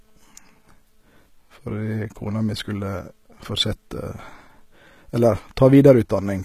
Fordi kona mi skulle fortsette eller ta videreutdanning.